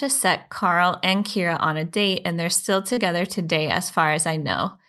to set Carl and Kira on a date, and they're still together today, as far as I know.